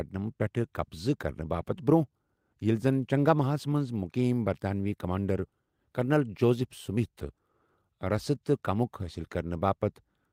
Putnam's پیٹھ قبضہ کرنہٕ باپتھ برٛونٛہہ، ییٚلہِ زن چنگاماہَس منٛز مقیم برطانوی کمانڈر، کرنل جوزف سِمِتھ رسد تہٕ کٗمک حٲصِل كرنہٕ باپتھ